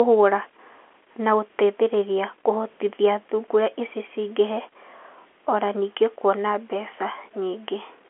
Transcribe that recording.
kũgũra na gũteithĩrĩria kũhotithia thungura ici cingĩhe, ona ningĩ kuona mbeca nyingĩ.